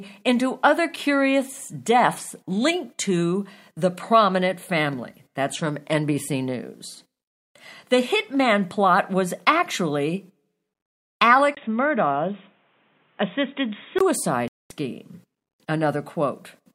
into other curious deaths linked to the prominent family. That's from NBC News. The hitman plot was actually Alex Murdaugh's assisted suicide scheme. Another quote.